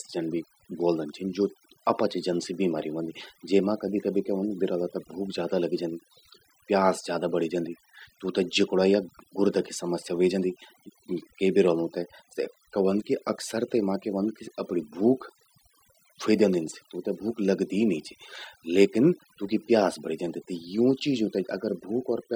जन भी ब्वोलदन छिन। ज्वो अपच जनसि बीमारि व्हंदि। जेमा कभि कभि क्या व्हंद, बिरला ते भूख ज्यादा लगि जंदि, प्यास ज्यादा बड़ि जंदि। तूंते जिकुड़ा या गुर्दा कि समस्या व्हे जंदि के बरालुं ते। क्या व्हंद कि, अक्सर तेमा क्या व्हंद कि अपणि भूख ख्वे द्योंदन सि। तूंते भूख लगदि ही नी चि। लेकिन, तूंकि प्यास बढ़ि जंदि, त यूं चीजों ते अगर भूख अर